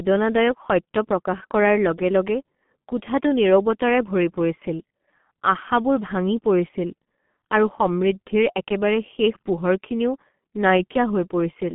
বেদনাদায়ক সত্য প্ৰকাশ কৰাৰ লগে লগে কোঠাটো নীৰৱতাৰে ভৰি পৰিছিল, আশাবোৰ ভাঙি পৰিছিল আৰু সমৃদ্ধিৰ একেবাৰে শেষ পোহৰখিনিও নাইকিয়া হৈ পৰিছিল।